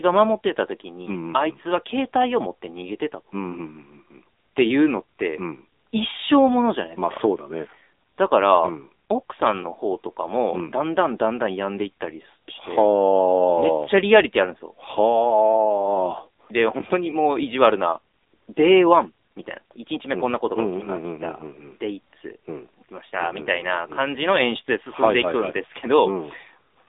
が守ってた時に、あいつは携帯を持って逃げてたと、っていうのって、一生ものじゃないですか。まあそうだね。だから、奥さんの方とかもだんだんだんだん病んでいったりして、めっちゃリアリティあるんですよ。はで本当にもう意地悪な「デ a ワン」みたいな1日目こんなことが起きましたデイツ」起きましたみたいな感じの演出で進んでいくんですけど